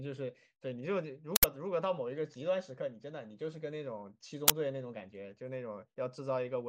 就是对，你就如果如果到某一个极端时刻，你真的你就是跟那种七宗罪那种感觉，就那种要制造一个文